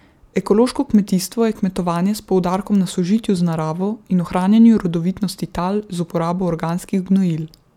Ekološko kmetijstvo je kmetovanje s poudarkom na sožitju z naravo in ohranjanju rodovitnosti tal z uporabo organskih gnojil.